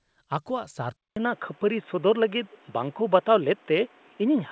ᱟᱠᱚᱣᱟᱜ ᱥᱟᱨᱛᱷᱚ ᱨᱮᱱᱟᱜ ᱠᱷᱟᱹᱯᱟᱹᱨᱤ ᱥᱚᱫᱚᱨ ᱞᱟᱹᱜᱤᱫ ᱵᱟᱝᱠᱚ ᱵᱟᱛᱟᱣ ᱞᱮᱫᱛᱮ ᱤᱧᱤᱧ ᱦᱟᱦᱟᱲᱟᱜ